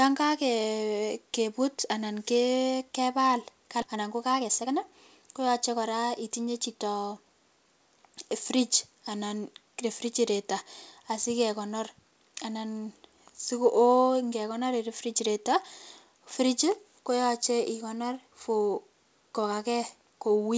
yon kokebut anan kebal karlik anan kokakeseken ii koyoche koraa itinye chito fridge anan refrigerator asikekonor anan ko ingekonor en refrigerator fridge for kokaken kou